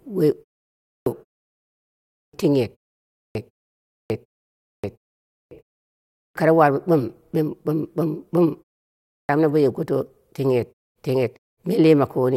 woi tenaghel, tenghel, tenghel, koro warɨma ɓim, ɓɨm, ɓɨm ɓɨm, amna baye goto tenghel tenghel, tenghel me lema koni